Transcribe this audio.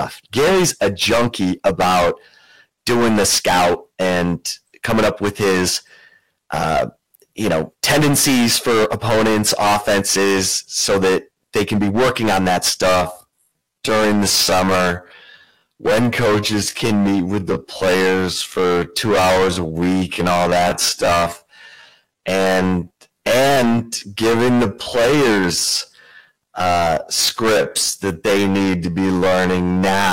stuff. Hmm. Gary's a junkie about doing the scout and coming up with his uh, you know, tendencies for opponents, offenses so that they can be working on that stuff during the summer when coaches can meet with the players for 2 hours a week and all that stuff and and giving the players uh, scripts that they need to be learning